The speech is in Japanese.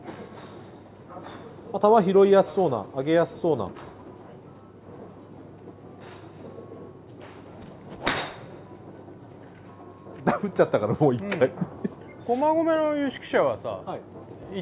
球拾いやすそうな上げやすそうな。ダ フっちゃったからもう一回、うん、駒込の有識者はさ、はい、